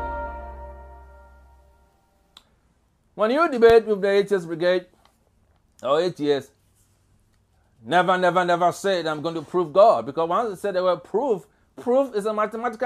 When you debate with the atheist brigade or atheists, Never, never, never said I'm going to prove God because once it said the were proof, proof is a mathematical